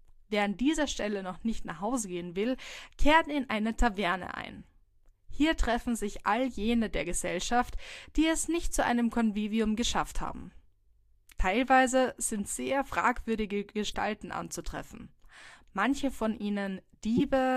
Wer an dieser Stelle noch nicht nach Hause gehen will, kehrt in eine Taverne ein. Hier treffen sich all jene der Gesellschaft, die es nicht zu einem Konvivium geschafft haben. Teilweise sind sehr fragwürdige Gestalten anzutreffen. Manche von ihnen Diebe,